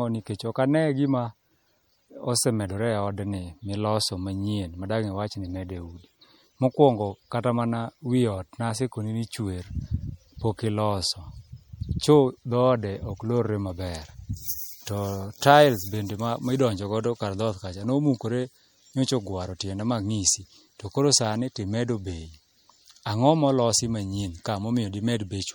nikech ok ane gima osemedore e odni miloso manyien madang' iwach nimedo e udi. Mokwongo kata mana wi ot nasekoni ni chwer pok iloso, cho dhoode oklorre maber to tails bende midonjogodo kar dhot kacha nomukore nyochogwaro tienda mang'isi to koro sani timedo bei, ang'o molosi manyien ka momiyo dimed bech